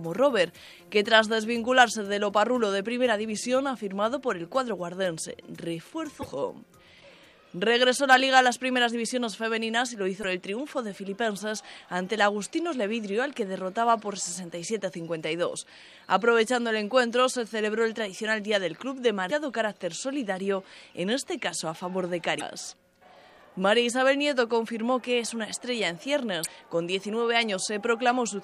como Robert, que tras desvincularse del Oparrulo de Primera División ha firmado por el cuadro guardense. Refuerzo lujo. Regresó la liga a las primeras divisiones femeninas y lo hizo el triunfo de Filipenses ante el Agustinos Levidrio, al que derrotaba por 67-52. Aprovechando el encuentro, se celebró el tradicional Día del Club de marcado carácter solidario, en este caso a favor de Caritas. María Isabel Nieto confirmó que es una estrella en ciernes. Con 19 años se proclamó